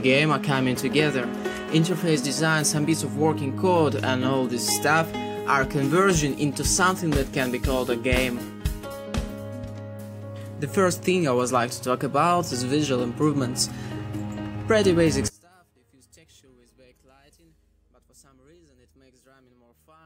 game are coming together. Interface design, some bits of working code and all this stuff are converging into something that can be called a game. The first thing I would like to talk about is visual improvements. Pretty basic stuff, diffuse texture with backlighting, but for some reason it makes drumming more fun,